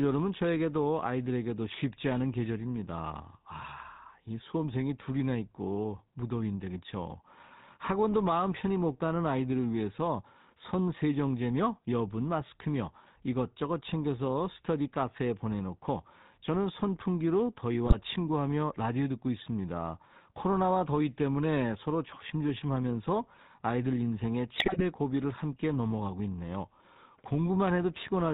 올여름은 저에게도 아이들에게도 쉽지 않은 계절입니다. 아. 이 수험생이 둘이나 있고 무더위인데 그렇죠. 학원도 마음 편히 못 가는 아이들을 위해서 손 세정제며 여분 마스크며 이것저것 챙겨서 스터디 카페에 보내놓고 저는 선풍기로 더위와 친구하며 라디오 듣고 있습니다. 코로나와 더위 때문에 서로 조심조심하면서 아이들 인생의 최대 고비를 함께 넘어가고 있네요. 공부만 해도 피곤할